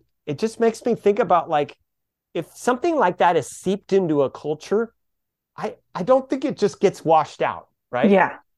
it just makes me think about like if something like that is seeped into a culture i i don't think it just gets washed out right yeah